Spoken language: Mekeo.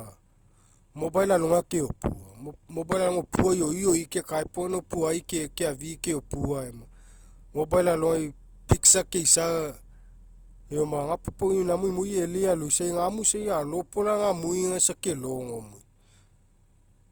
mobile alogai akeopua mobile alogai opua ioi ioi kekaega puo gaina opuai keafi'i keopua mobile alogai piksa keisai eoma. Gapuo pau gamo imoi e'elei aloisai aga amu isai ala'opola amui ga isa kelogo moia.